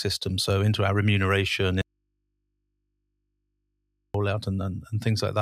system? So, into our remuneration, rollout, and, and, and things like